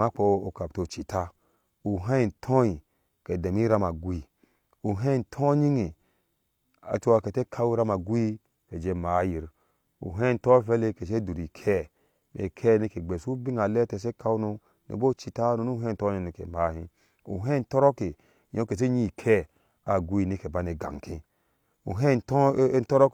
ikpɔɔh kaptu ɔcita uheintoi kɛ demi ram agui uheinfonyinge a ɔchuhaa kɛtɛ kawi ram agui kɛjɛ maayir uhei ntɔphɛlɛ kɛsɛ duri kɛɛ jɛ kɛɛ ŋike gbeshubi nalɛa tɛɛ kɛsɛ kau noh nibo cita hano nu heintɔɔhano nikɛ maahe uhein tɔrɔkɛ ŋyom kɛsɛ nyitir ikɛɛ a gui nikɛ bane gangkɛ uhein tɔɔ ɛ tɔrɔk